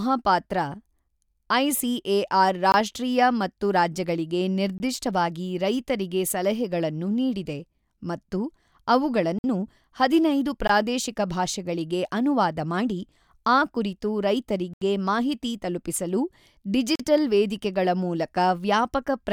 Mohapatra, ICAR ರಾಷ್ಟ್ರೀಯ ಮತ್ತು ರಾಜ್ಯಗಳಿಗೆ ನಿರ್ದಿಷ್ಟವಾಗಿ ರೈತರಿಗೆ ಸಲಹೆಗಳನ್ನು ನೀಡಿದೆ ಮತ್ತು ಅವುಗಳನ್ನು 15 ಪ್ರಾದೇಶಿಕ ಭಾಷೆಗಳಿಗೆ ಅನುವಾದ ಮಾಡಿ, ಆ ಕುರಿತು ರೈತರಿಗೆ ಮಾಹಿತಿ ತಲುಪಿಸಲು ಡಿಜಿಟಲ್ ವೇದಿಕೆಗಳ ಮೂಲಕ ವ್ಯಾಪಕ